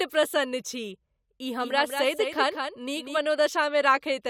प्रसन्न छी। ई हमरा सदिखन नीक मनोदशामे रखैत